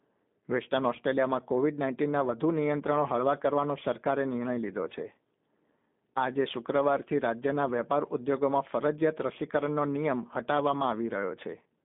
western ઓસ્ટ્રેલિયામાં Covid નાઇન્ટીનના વધુ નિયંત્રણો હળવા કરવાનો સરકારે નિર્ણય લીધો છે આજે શુક્રવારથી રાજ્યના વેપાર ઉદ્યોગોમાં ફરજિયાત રસીકરણનો નિયમ હટાવવામાં આવી રહ્યો છે